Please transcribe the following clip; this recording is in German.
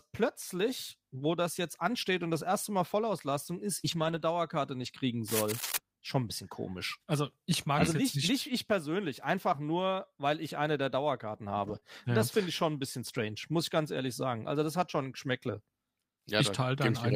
plötzlich, wo das jetzt ansteht und das erste Mal Vollauslastung ist, ich meine Dauerkarte nicht kriegen soll. Schon ein bisschen komisch. Also ich mag also es nicht, nicht, nicht. ich persönlich, einfach nur, weil ich eine der Dauerkarten habe. Ja. Das finde ich schon ein bisschen strange, muss ich ganz ehrlich sagen. Also das hat schon ein Geschmäckle. Ja, ich teile deinen